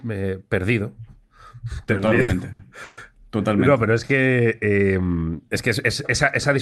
eh, perdido. Totalmente. Totalmente. No, pero es que, em, es que esa,